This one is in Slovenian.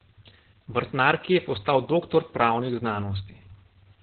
Vrtnar, ki je postal doktor pravnih znanosti.